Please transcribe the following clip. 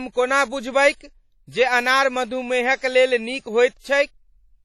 कोना बुझबैक जे अनार मधुमेहक लेल नीक होइत छैक ?